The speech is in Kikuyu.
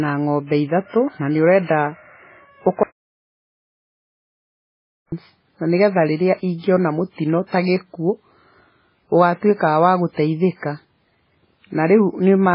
ng'ombe ithtũ na nĩ ũrenda ũkorwo na nĩ getha rĩrĩa ingona mũtino ta gĩkuũ ũgatuĩka wa gũteithĩka. Na rĩu nĩ ma